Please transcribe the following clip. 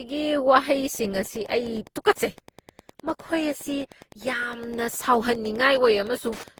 ꯋꯥꯍꯩꯁꯤꯡ ꯑꯁꯤ ꯑꯩ ꯇꯨꯀꯠꯆꯩ꯫ ꯃꯈꯣꯏ ꯑꯁꯤ ꯌꯥꯝꯅ ꯁꯥꯎꯍꯟꯅꯤꯡꯉꯥꯏ ꯑꯣꯏ ꯑꯃꯁꯨꯡ